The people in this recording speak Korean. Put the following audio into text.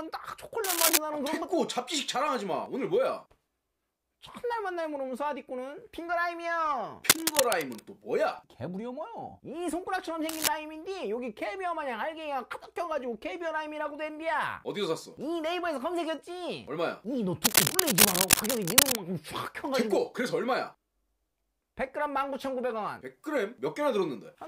딱 초콜릿 맛이 나는 아, 그런 거 됐고 잡지식 자랑하지 마 오늘 뭐야? 맨날 만날 모으면서 아디꾸는 핑거라임이요 핑거라임은 또 뭐야? 개부어머요이 손가락처럼 생긴 라임인데 여기 캐비어 마냥 알갱이가 가득 껴가지고 캐비어 라임이라고 된디야 어디서 샀어? 이 네이버에서 검색했지 얼마야? 이 너 듣고 놀래지 마라 가격이 니는 만큼 쫙 켜가지고 듣고 그래서 얼마야? 100g 19,900원 100g? 몇 개나 들었는데? 한